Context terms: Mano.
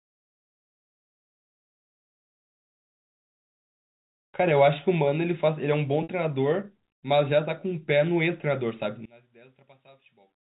Cara, eu acho que o Mano, ele faz, ele é um bom treinador, mas já tá com o pé no ex-treinador, sabe? Nas ideias de ultrapassar o futebol.